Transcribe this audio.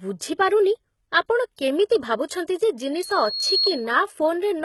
ବୁଝିପାରୁନି, ଆପଣ କେମିତି ଭାବୁଛନ୍ତି ଯେ ଜିନିଷ ଅଛି କି ନା ଫୋନ୍‌ରେ ନ